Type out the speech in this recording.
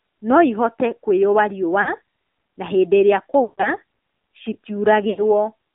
no ihote kwĩyũa riũa, na hĩndĩ ĩrĩa kwaũra, citiuragĩrwo.